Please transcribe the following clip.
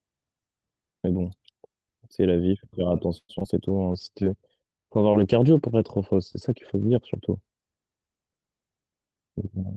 Mais bon, c'est la vie, faut faire attention, c'est tout. hein. Si t'es- Faut avoir le cardio pour être en fausse, c'est ça qu'il faut se dire surtout.